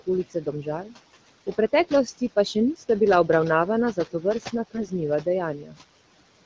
okolice Domžal, v preteklosti pa še nista bila obravnavana za tovrstna kazniva dejanja.